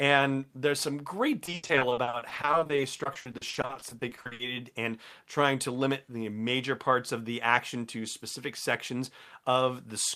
And there's some great detail about how they structured the shots that they created and trying to limit the major parts of the action to specific sections of the